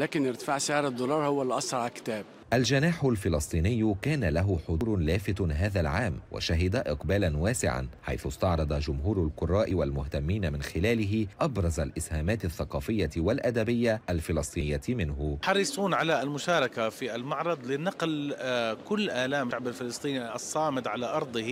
ولكن ارتفاع سعر الدولار هو اللي اثر على الكتاب الجناح الفلسطيني كان له حضور لافت هذا العام وشهد اقبالا واسعا حيث استعرض جمهور القراء والمهتمين من خلاله ابرز الاسهامات الثقافيه والادبيه الفلسطينيه منه. حريصون على المشاركه في المعرض لنقل آه، كل الام الشعب الفلسطيني الصامد على ارضه